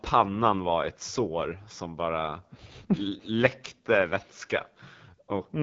pannan var ett sår som bara läckte vätska. Och